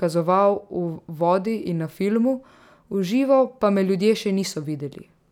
dokazoval v vodi in na filmu, v živo pa me ljudje še niso videli.